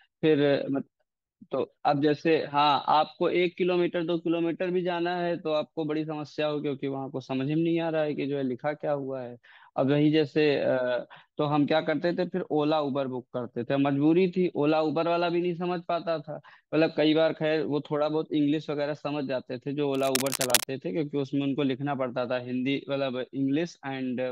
फिर तो अब जैसे हाँ आपको एक किलोमीटर दो किलोमीटर भी जाना है तो आपको बड़ी समस्या हो क्योंकि वहां को समझ ही नहीं आ रहा है कि जो है लिखा क्या हुआ है अब वही जैसे अ, तो हम क्या करते थे फिर ओला उबर बुक करते थे मजबूरी थी ओला उबर वाला भी नहीं समझ पाता था मतलब कई बार खैर वो थोड़ा बहुत इंग्लिश वगैरह समझ जाते थे जो ओला उबर चलाते थे क्योंकि उसमें उनको लिखना पड़ता था हिंदी मतलब इंग्लिश एंड